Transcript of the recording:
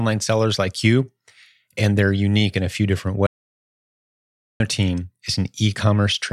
online sellers like you, and they're unique in a few different their team is an e commerce